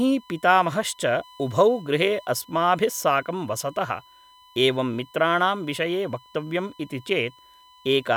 पितामहश्च उभौ गृहे अस्माभिस्साकं वसतः, एवं मित्राणां विषये वक्तव्यम् इति चेत् एका